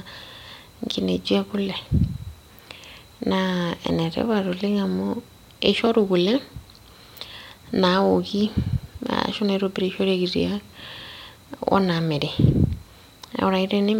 nkinejik ekule naa enetipat oleng amu eishoru kule nawoki ashu naitobirishoreki tiang onamiri naa ore